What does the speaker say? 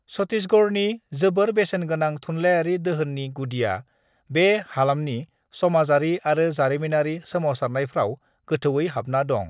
छत्तीसगढ़नि जोबोर बेसेनगोनां थुनलाइयारि दोहोननि गुदिया बे हालामनि समाजारि आरो जारिमिनारि सोमावसारनायफ्राव गोथौयै हाबना दं।